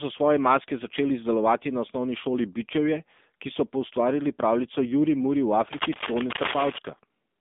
so svoje maske začeli izdelovati na Osnovni šoli Bičevje, ki so poustvarili pravljico Juri Muri v Afriki Toneta Pavčka.